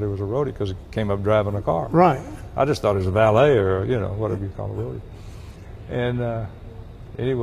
he was a roadie because he came up driving a car. Right. I just thought he was a valet or, you know, whatever you call a roadie. And uh, anyway,